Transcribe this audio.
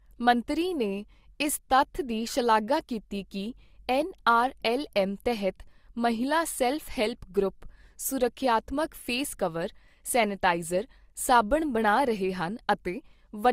ਮੰਤਰੀ ਨੇ ਇਸ ਤੱਥ ਦੀ ਸ਼ਲਾਘਾ ਕੀਤੀ ਕਿ ਐੱਨ ਆਰ ਐੱਲ ਐੱਮ ਤਹਿਤ ਮਹਿਲਾ ਸੈਲਫ ਹੈਲਪ ਗਰੁੱਪ ਸੁਰੱਖਿਆਤਮਕ ਫ਼ੇਸ ਕਵਰ, ਸੈਨੀਟਾਈਜ਼ਰ, ਸਾਬਣ ਬਣਾ ਰਹੇ ਹਨ ਅਤੇ